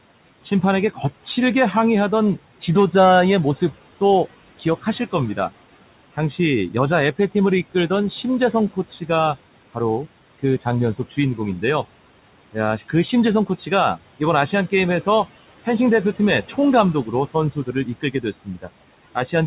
심판에게 거칠게 항의하던 지도자의 모습도 기억하실 겁니다. 당시 여자 에페팀을 이끌던 심재성 코치가 바로 그 장면 속 주인공인데요. 야, 그 심재성 코치가 이번 아시안 게임에서 펜싱 대표팀의 총감독으로 선수들을 이끌게 됐습니다. 아시안